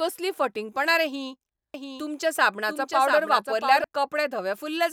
कसली फटिंगपणां रे हीं? तुमच्या साबणाचो पावडर वापरल्यार कपडे धवे फुल्ल